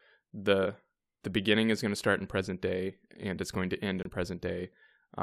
the the beginning is going to start in present day and it's going to end in present day